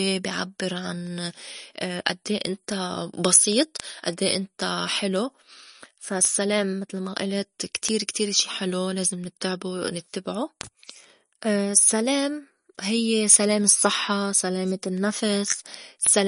بي عبّر عن أدّيه إنت بسيط أدّيه إنت حلو. فا السّلام متل ما ألت كتير كتير شي حلو لازم نتّعبو نتّبعو السّلام هيّ سلام الصحّة، سلامة النّفس،